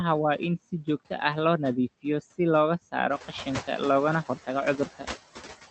waa in si joogto ah loo nadiifiyaa si looga saaro qashinka loogana hortago cudurada.